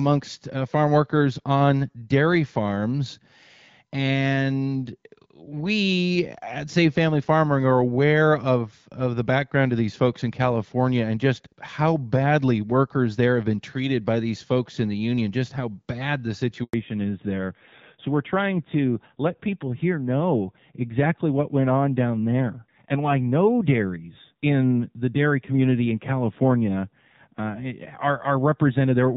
amongst uh, farm workers on dairy farms. And we at Save Family Farming are aware of, of the background of these folks in California and just how badly workers there have been treated by these folks in the union, just how bad the situation is there. So we're trying to let people here know exactly what went on down there and why no dairies in the dairy community in California uh, are are represented. Their